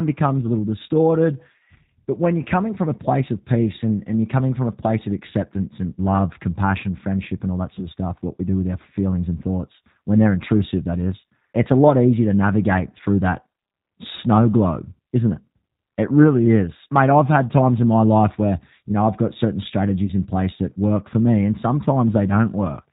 becomes a little distorted. But when you're coming from a place of peace and, and you're coming from a place of acceptance and love, compassion, friendship, and all that sort of stuff, what we do with our feelings and thoughts, when they're intrusive, that is, it's a lot easier to navigate through that snow globe, isn't it? It really is. Mate, I've had times in my life where, you know, I've got certain strategies in place that work for me, and sometimes they don't work.